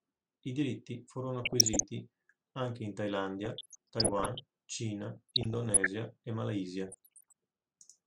I diritti furono acquisiti anche in Thailandia, Taiwan, Cina, Indonesia e Malaysia.